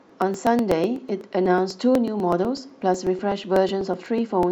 on Sunday it announced two new models plus refresh versions of three phones